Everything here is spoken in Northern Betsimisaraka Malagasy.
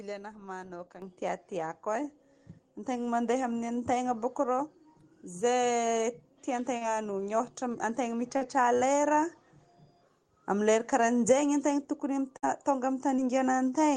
anahy manokagna ty tiako e. Ny tegna mandeha amin'ny an'ny tegna boko rô, zay tian-tegna ny- ôhatra antegna mitratra lera, amin'ny lera karan'izegny antegna tokony mita- tonga amin'ny tany andianan-tegna.